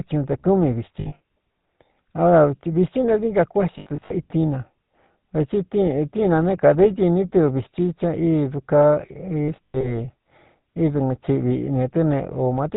kaciñute kú́ mi vitsí ora vītsí ne diín ka kuési tɨ chá itíí na vētsi tíinnā né kādā ídiní tɨ viti cha í duka ste ídɨɨn csiꞌvi ꞌnē tɨ́ ne o maté